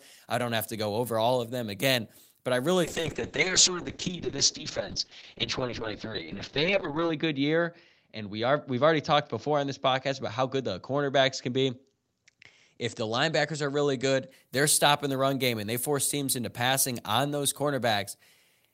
I don't have to go over all of them again. But I really think that they are sort of the key to this defense in 2023. And if they have a really good year, and we are we've already talked before on this podcast about how good the cornerbacks can be. If the linebackers are really good, they're stopping the run game and they force teams into passing on those cornerbacks